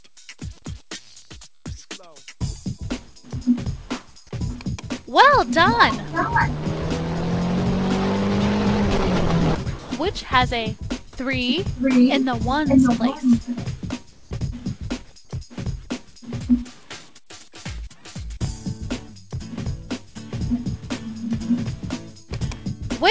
Well done! Which has a 3 in the ones place?